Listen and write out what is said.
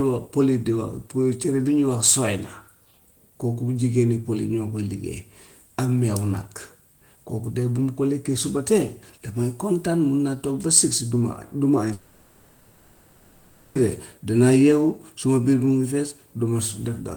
wax pël yi di wax, pë- cere bi ñuy wax soyna, kooku bu jigéenu pël yi ñoo koy liggéey ak meewu nag, kooku de bu ma lekkee subateel damay kontaan, mun naa toog ba six du ma a- du ma añ reeree danaa yeewu suma biir bi mu fees, du ma so- def dara.